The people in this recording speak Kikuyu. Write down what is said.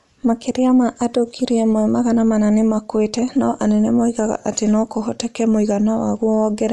Makĩria ma andũ ngiri ĩmwe magana mana nĩ makuĩte, no anene moigaga atĩ no kũhoteke mũigana waguo